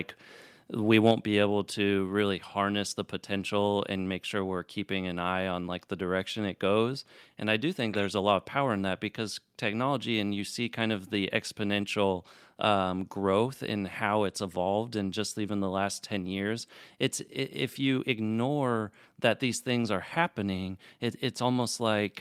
we won't be able to really harness the potential and make sure we're keeping an eye on like the direction it goes and i do think there's a lot of power in that because technology and you see kind of the exponential um, growth in how it's evolved in just even the last 10 years it's if you ignore that these things are happening it, it's almost like